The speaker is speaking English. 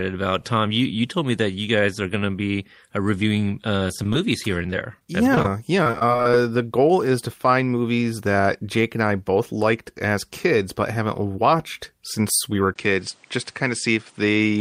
about, Tom. You you told me that you guys are going to be uh, reviewing uh, some movies here and there. yeah, well. yeah. Uh, the goal is to find movies that Jake and I both liked as kids, but haven't watched since we were kids, just to kind of see if they